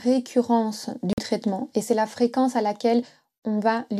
récurrence du traitement et c'est la fréquence à laquelle on va